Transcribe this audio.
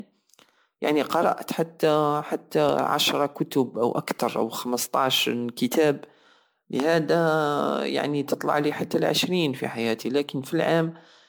يعني قرات حتى حتى عشرة كتب او أكثر او خمستاش نكيتاب لهادى يعني تطلعلي حتى لعشرين في حياتي لاكن في العام